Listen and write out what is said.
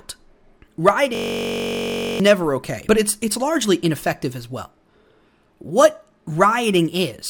Rioting never okay, but it's it's largely ineffective as well. What rioting is,